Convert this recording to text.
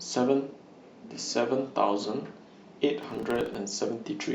seven seven thousand eight hundred and seventy three